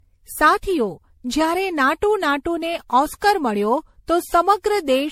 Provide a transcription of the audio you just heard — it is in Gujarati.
સાથીઓ, જ્યારે નાટૂ નાટૂને ઑસ્કાર મળ્યો તો સમગ્ર દેશ